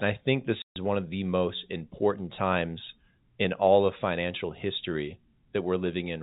And I think this is one of the most important times in all of financial history that we're living in